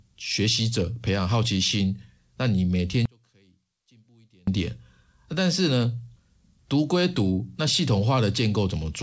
学习者，培养好奇心，那你每天点。但是呢，读归读，那系统化的建构怎么